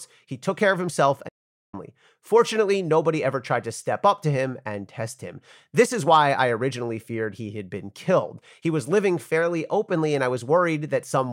he took care of himself and family. Fortunately, nobody ever tried to step up to him and test him. This is why I originally feared he had been killed. He was living fairly openly, and I was worried that some